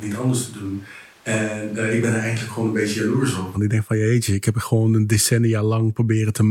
niet anders te doen. En eh, ik ben er eigenlijk gewoon een beetje jaloers op. Want ik denk van jeetje, ik heb gewoon een decennia lang proberen te